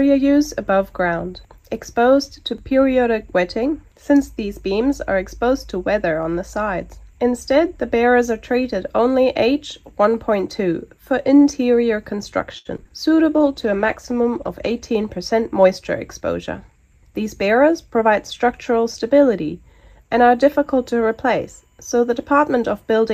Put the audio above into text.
use above ground, exposed to periodic wetting, since these beams are exposed to weather on the sides. Instead, the bearers are treated only H1.2 for interior construction, suitable to a maximum of 18% moisture exposure. These bearers provide structural stability and are difficult to replace, so the Department of Building